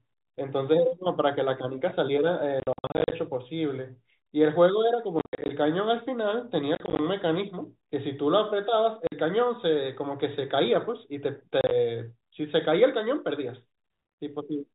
Entonces era como para que la canica saliera eh, lo más derecho posible. Y el juego era como que el cañón al final tenía como un mecanismo que si tú lo apretabas, el cañón se, como que se caía, pues, y te, te, si se caía el cañón, perdías. Tipo, si,